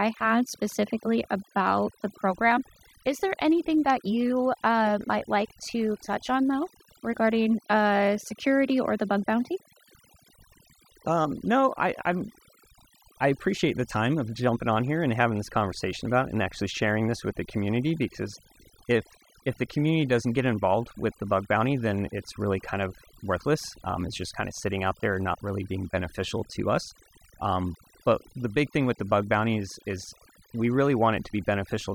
had specifically about the program. Is there anything that you uh, might like to touch on though? regarding uh, security or the bug bounty? Um, no, I, I'm. I appreciate the time of jumping on here and having this conversation about it and actually sharing this with the community because if if the community doesn't get involved with the bug bounty, then it's really kind of worthless. Um, it's just kind of sitting out there, not really being beneficial to us. Um, but the big thing with the bug bounty is, is we really want it to be beneficial